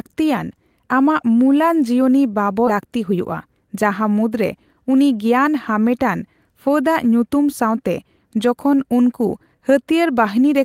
ᱞᱟᱹᱠᱛᱤᱭᱟᱱ, ᱟᱢᱟᱜ ᱢᱩᱞᱟᱱ ᱡᱤᱭᱚᱱᱤ ᱵᱟᱵᱚᱛ ᱞᱟᱹᱠᱛᱤ ᱦᱩᱭᱩᱜᱼᱟ, ᱡᱟᱦᱟᱸ ᱢᱩᱫᱽᱨᱮ ᱩᱱᱤ ᱜᱮᱭᱟᱱ ᱦᱟᱢᱮᱴ ᱟᱱ ᱯᱷᱟᱹᱫᱟᱜ ᱧᱩᱛᱩᱢ ᱥᱟᱣᱛᱮ ᱡᱚᱠᱷᱚᱱ ᱩᱱᱠᱩ ᱦᱟᱹᱛᱭᱟᱹᱨ ᱵᱟᱹᱦᱤᱱᱤ ᱨᱮᱠᱚ